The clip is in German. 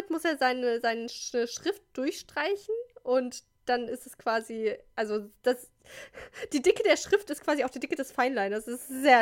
muss er seine, seine Schrift durchstreichen und dann ist es quasi, also das, die Dicke der Schrift ist quasi auch die Dicke des Feinliners. Das ist sehr